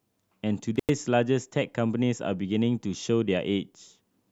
and today's largest tech companies are beginning to show their age